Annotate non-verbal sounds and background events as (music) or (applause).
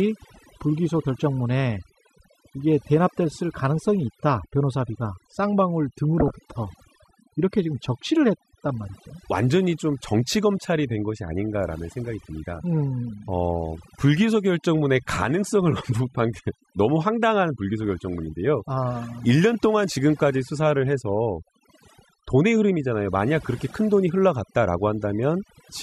불기소 결정문에 이게 대납됐을 가능성이 있다. 변호사비가 쌍방울 등으로부터 이렇게 지금 적시를 했 했단 말이죠. 완전히 좀 정치 검찰이 된 것이 아닌가라는 생각이 듭니다. 음. 어 불기소 결정문의 가능성을 언급한 (laughs) 게 너무 황당한 불기소 결정문인데요. 아. 1년 동안 지금까지 수사를 해서 돈의 흐름이잖아요. 만약 그렇게 큰 돈이 흘러갔다라고 한다면